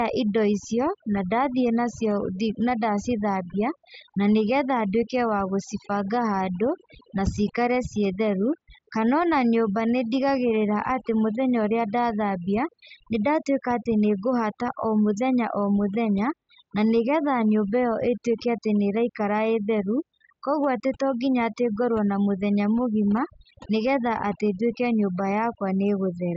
indo icio, na ndathiĩ nacio nandacithambia, na nĩgetha nduĩke wa gũcibanga handũ, na cikare ciĩ theru, kana ona nyũmba nĩndigagĩrĩra atĩ mũthenya ũrĩa ndathambia, nĩndatuĩka atĩ nĩngũhata o mũthenya o mũthenya, na nĩgetha nyũmba ĩyo ĩtuĩke atĩ nĩiraikara ĩ theru, koguo atĩ to nginya ngorwo na mũthenya mũgima, nĩgetha atĩ nduĩke atĩ nyũmba yakwa nĩgũthera.